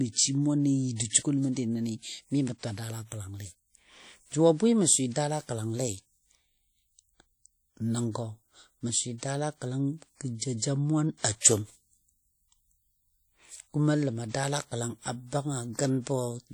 mə shim mwane yi dushigol məndi nəni mi mə twa daala kəlangle. Jʊ a bwɨ mə swɨ daala kəlangle nəngɔ, mə swɨ daala kəlang gə jaja mwan a som. kuma ləma daala kəlang a banga gən bɔ